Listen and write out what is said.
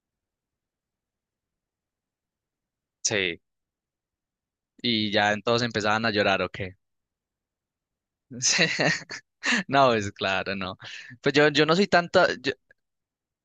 Sí, y ya entonces empezaban a llorar, ¿o qué? Sí. No, es claro, no. Pues yo, yo no soy tanto... yo-